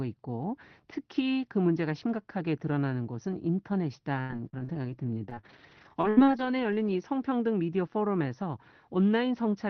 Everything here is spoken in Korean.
있고 특히 그 문제가 심각하게 드러나는 곳은 인터넷이다 하는 그런 생각이 듭니다. 얼마 전에 열린 이 성평등 미디어 포럼에서 온라인